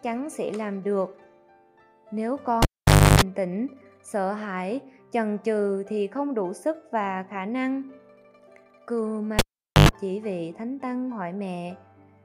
chắn sẽ làm được nếu con bình tĩnh sợ hãi chần chừ thì không đủ sức và khả năng cư ma chỉ vị thánh tăng hỏi mẹ